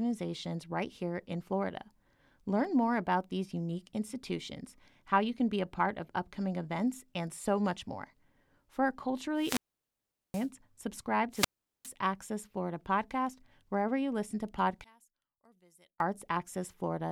organizations right here in Florida. Learn more about these unique institutions, how you can be a part of upcoming events, and so much more. For a culturally subscribe Axis Florida podcast wherever you listen to podcasts or visit artsaccessflorida.org.